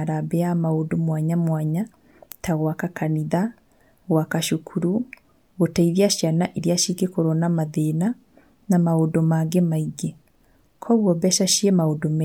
harambĩ ya maũndũ mwanya mwanya, ta gwaka kanitha, gwaka cukuru, gũteithia ciana iria cingĩkorwo na mathĩna na maũndũ mangĩ maingĩ, kwoguo mbeca ciĩ maũndũ